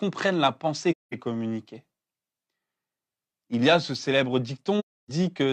comprenne la pensée est communiquée. Il y a ce célèbre dicton dit que